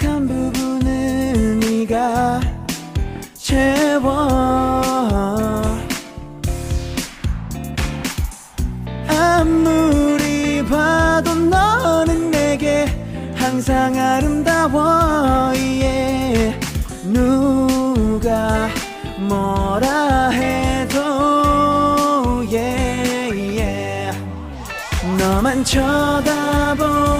세상 아름다워 yeah. 누가 뭐라 해도 yeah, 예, yeah. 예. 너만 쳐다보다